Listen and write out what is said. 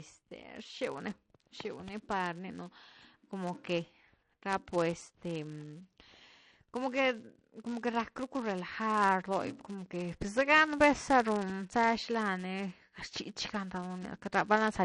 este rxiu ni, rxiu ni par gininu como que rapu este como que, como que rack rucku relajar doi, como que pues zega nú vez ah run za xilani galnxich ga danunu nia, val na za